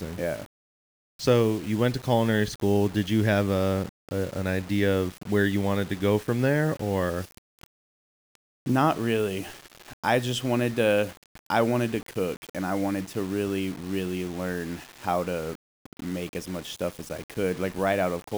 Yeah. So you went to culinary school. Did you have a, a, an idea of where you wanted to go from there, or not really? I just wanted to. I wanted to cook, and I wanted to really, really learn how to make as much stuff as I could, like right out of